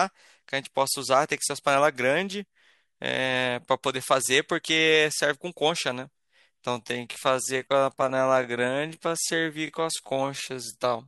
que a gente possa usar. Tem que ser as panelas grandes é, para poder fazer, porque serve com concha, né? Então tem que fazer com a panela grande para servir com as conchas e tal.